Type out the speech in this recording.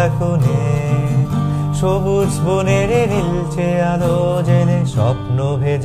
কোণে সবুজ বনের নীলচে আলো জেলে স্বপ্ন ভেজা